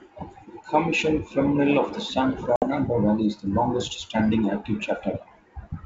Comision Femenil of the San Fernando Valley is the longest-standing active chapter.